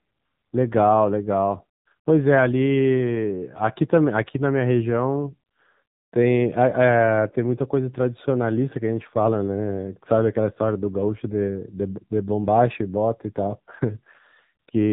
Legal, legal. Pois é, ali. Aqui também, aqui na minha região tem, é, é, tem muita coisa tradicionalista que a gente fala, né? Sabe aquela história do gaúcho de, de, de bombacha e bota e tal. Que